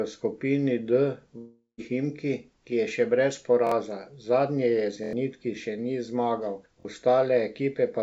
skupini D Himki, ki je še brez poraza, zadnji je Zenit, ki še ni zmagal, ostale ekipe